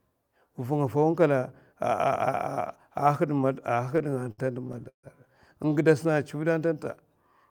a kabi kinè daga nèzlè n'jèkda ava. ngidasna a chivid antanata.